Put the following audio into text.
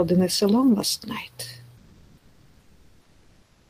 in the salon last night.